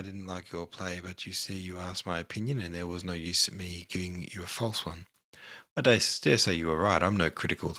didn't like your play, but you see, you asked my opinion, and there was no use in me giving you a false one. I dare say you were right. I'm no critic all the